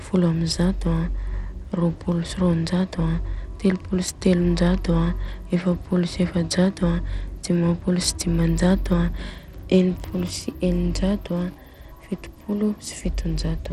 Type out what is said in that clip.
folo amin'ny zato an, rôpolo sy rônjato an, telopolo sy telonjato an, efapolo sy efajato an, dimampolo sy dimanjato an, enimpolo sy eninjato an, fitopolo sy fitonjato.